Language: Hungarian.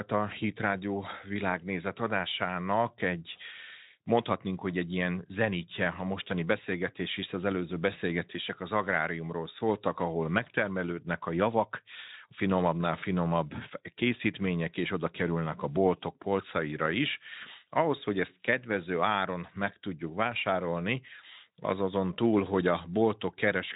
a Hit Rádió világnézet adásának. Egy mondhatnénk, hogy egy ilyen zenítje a mostani beszélgetés, hisz az előző beszélgetések az agráriumról szóltak, ahol megtermelődnek a javak, a finomabbnál finomabb készítmények, és oda kerülnek a boltok polcaira is. Ahhoz, hogy ezt kedvező áron meg tudjuk vásárolni, az azon túl, hogy a boltok